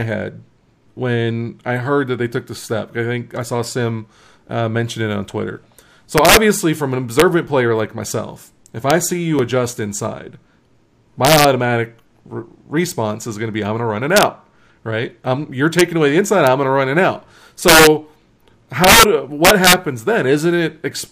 head when I heard that they took the step, I think I saw Sim uh, mention it on Twitter so obviously, from an observant player like myself, if I see you adjust inside, my automatic re- response is going to be, I'm going to run it out, right? Um, you're taking away the inside, I'm going to run it out. So how do, what happens then? Isn't it